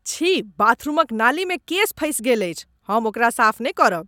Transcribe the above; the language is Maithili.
छी! बाथरूमक नाली मे केश फँसि गेल अछि। हम ओकरा साफ नहि करब।